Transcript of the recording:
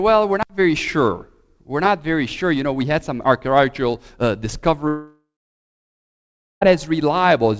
well, we're not very sure. We're not very sure. You know, we had some archaeological uh, discoveries, as reliable as